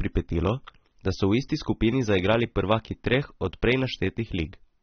pripetilo, da so v isti skupini zaigrali prvaki treh od prej naštetih lig.